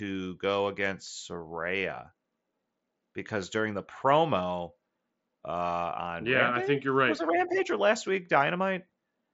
to go against Saraya because during the promo uh, on yeah, Rampage, I think you're right. Was it Rampage or last week Dynamite?